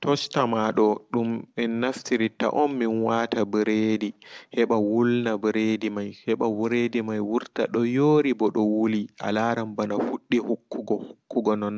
Tosta mado dum en naftirta on minwata ɓredi heɓa wulna ɓredi mai heɓa ɓredi mai wurta doyori ɓo do yoori heɓa ɓredi mai vurta doyori ɓodo wuli alaran ɓana fuddi hukkugo hukkugo nonnon.